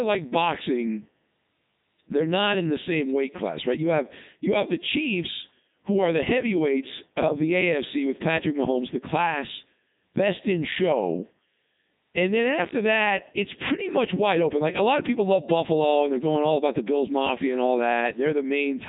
it like boxing, they're not in the same weight class, right? You have you have the Chiefs who are the heavyweights of the AFC with Patrick Mahomes, the class best in show. And then after that, it's pretty much wide open. Like a lot of people love Buffalo and they're going all about the Bills Mafia and all that. They're the main